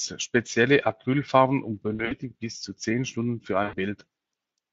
spezielle Acrylfarben und benötigt bis zu zehn Stunden für Bild.